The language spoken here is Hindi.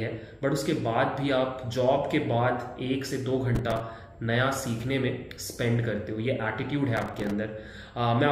है बट उसके बाद भी आप जॉब के बाद एक से दो घंटा नया सीखने में स्पेंड करते हो ये एटीट्यूड है आपके अंदर आ, मैं